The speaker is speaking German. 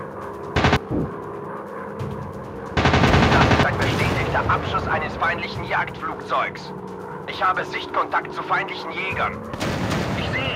eines feindlichen Jagdflugzeugs. Ich habe Sichtkontakt zu feindlichen Jägern. Ich sehe ihn.